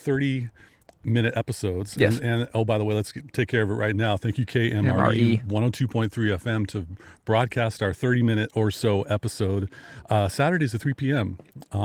30- minute episodes. Yes. And, and, oh, by the way, let's get, take care of it right now. Thank you, KMRE 102.3 FM, to broadcast our 30 minute or so episode uh, Saturdays at 3 p.m. on